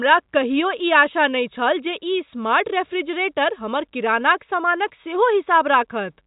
हमरा कहियो ई आशा नहि छल जे ई स्मार्ट रेफ्रिजरेटर हमर किरानाक सामानक सेहो हिसाब राखत।